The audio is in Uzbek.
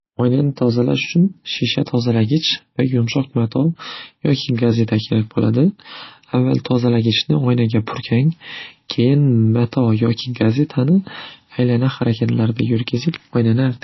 Oynani tozalash uchun shisha tozalagich yoki yumshoq mato yoki gazeta kerak bo'ladi. Avval tozalagichni oynaga purkang keyin mato yoki gazetani aylana harakatlarda yurgizib oynani